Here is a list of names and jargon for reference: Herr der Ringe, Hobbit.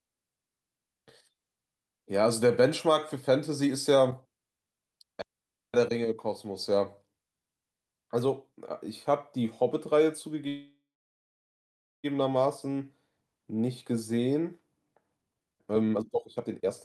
Ja, also der Benchmark für Fantasy ist ja der Ringe-Kosmos, ja. Also, ich habe die Hobbit-Reihe zugegebenermaßen Nicht gesehen. Ähm, also doch, ich habe den ersten,